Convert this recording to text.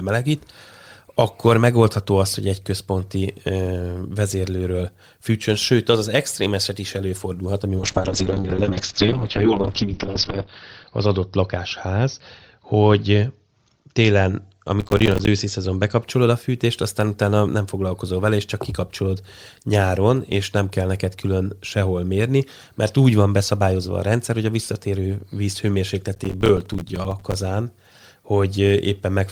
bemelegít, akkor megoldható az, hogy egy központi ö, vezérlőről fűtsön, sőt az az extrém eset is előfordulhat, ami most már azért annyira nem extrém, hogyha jól van kivitelezve az adott lakásház, hogy télen amikor jön az őszi szezon, bekapcsolod a fűtést, aztán utána nem foglalkozol vele, és csak kikapcsolod nyáron, és nem kell neked külön sehol mérni, mert úgy van beszabályozva a rendszer, hogy a visszatérő víz hőmérsékletéből tudja a kazán, hogy éppen